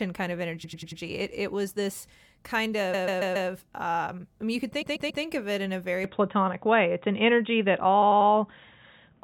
kind of energy. It, it was this kind of, um, I mean, you could think of it in a very platonic way. It's an energy that all,